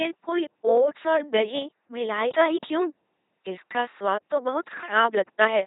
कोई ओट्स और दही मिलाएगा ही क्यों? इसका स्वाद तो बहुत खराब लगता है।